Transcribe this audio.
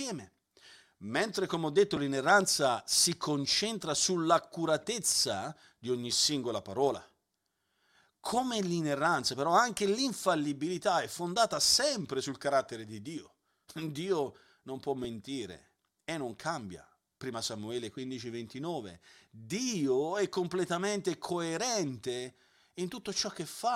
insieme. Mentre, come ho detto, l'inerranza si concentra sull'accuratezza di ogni singola parola come l'inerranza, però anche l'infallibilità è fondata sempre sul carattere di Dio. Dio non può mentire e non cambia. Prima Samuele 15:29. Dio è completamente coerente in tutto ciò che fa